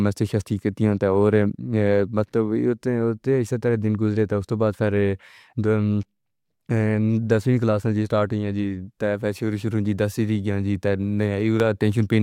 تھا اور مطلب یہ تھا کہ اس طرح سے تین دن گزرے تھے۔ دسویں کلاس سٹارٹ ہوئی ہے جی کہ دسویں کی ہے جتنا کہ نیا